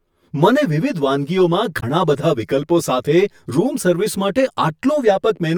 મને વિવિધ વાનગીઓમાં ઘણા બધા વિકલ્પો સાથે રૂમ સર્વિસ માટે આટલું વ્યાપક મેનૂ